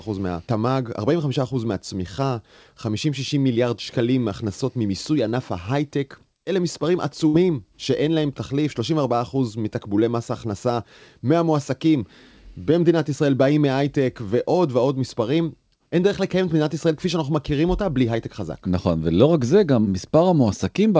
מהתמ"ג, 45% מהצמיחה, 50-60 מיליארד שקלים הכנסות ממיסוי ענף ההייטק. אלה מספרים עצומים שאין להם תחליף, 34% מתקבולי מס הכנסה מהמועסקים במדינת ישראל באים מהייטק ועוד ועוד מספרים. אין דרך לקיים את מדינת ישראל כפי שאנחנו מכירים אותה בלי הייטק חזק. נכון, ולא רק זה, גם מספר המועסקים